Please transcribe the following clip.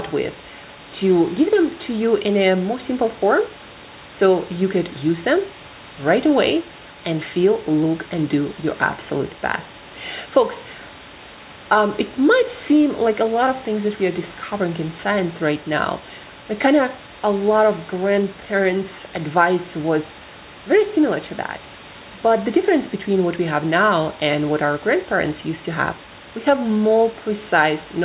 with, to give them to you in a more simple form so you could use them right away and feel, look, and do your absolute best. Folks, um, it might seem like a lot of things that we are discovering in science right now, like kind of a lot of grandparents' advice was very similar to that. But the difference between what we have now and what our grandparents used to have, we have more precise